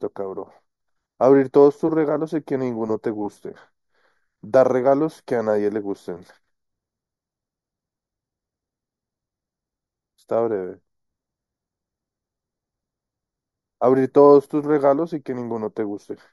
toca, bro. Abrir todos tus regalos y que ninguno te guste. Dar regalos que a nadie le gusten. Está breve. Abrir todos tus regalos y que ninguno te guste.